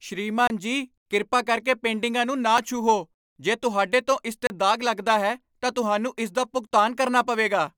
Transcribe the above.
ਸ੍ਰੀਮਾਨ ਜੀ, ਕਿਰਪਾ ਕਰਕੇ ਪੇਂਟਿੰਗਾਂ ਨੂੰ ਨਾ ਛੂਹੋ! ਜੇ ਤੁਹਾਡੇ ਤੋਂ ਇਸ 'ਤੇ ਦਾਗ ਲੱਗਦਾ ਹੈ, ਤਾਂ ਤੁਹਾਨੂੰ ਇਸ ਦਾ ਭੁਗਤਾਨ ਕਰਨਾ ਪਵੇਗਾ।